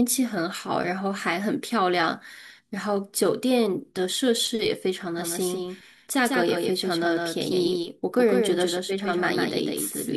气很好，然后海很漂亮，然后酒店的设施也非常的新，价格也非常的便宜，我个人觉得是非常满意的一次旅